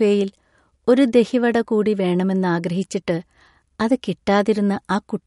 ബുഫേയിൽ ഒരു ദഹി വട കൂടി വേണമെന്ന് ആഗ്രഹിച്ചിട്ട് അത് കിട്ടാതിരുന്ന ആ